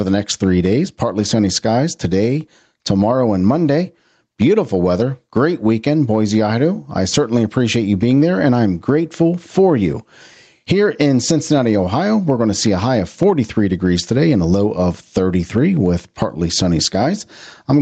the next three days. Partly sunny skies today, tomorrow, and Monday. Beautiful weather. Great weekend, Boise, Idaho. I certainly appreciate you being there, and I'm grateful for you. Here in Cincinnati, Ohio, we're going to see a high of 43 degrees today and a low of 33 with partly sunny skies. I'm